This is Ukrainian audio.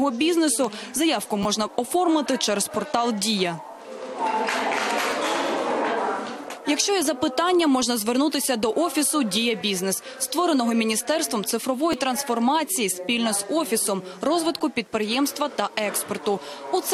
бізнесу. Заявку можна оформити через портал Дія. Якщо є запитання, можна звернутися до офісу Дія бізнес, створеного міністерством цифрової трансформації спільно з офісом розвитку підприємства та експорту. У